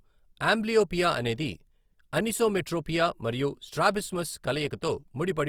amblyopia అనేది anisometropia మరియు strabismus కలయికతో ముడిపడి